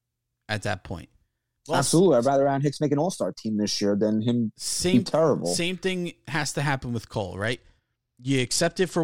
at that point. Well, Absolutely, I'd rather Aaron Hicks make an All Star team this year than him. Same terrible. Same thing has to happen with Cole, right? You accept it for